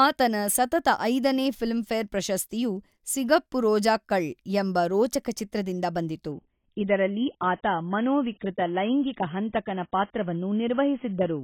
ಆತನ ಸತತ ಐದನೇ ಫಿಲ್ಮ್‌ಫೇರ್ ಪ್ರಶಸ್ತಿಯು ಸಿಗಪ್ಪು ರೋಜಾಕ್ಕಳ್ ಎಂಬ ರೋಚಕ ಚಿತ್ರದಿಂದ ಬಂದಿತು, ಇದರಲ್ಲಿ ಆತ ಮನೋವಿಕೃತ ಲೈಂಗಿಕ ಹಂತಕನ ಪಾತ್ರವನ್ನು ನಿರ್ವಹಿಸಿದ್ದರು.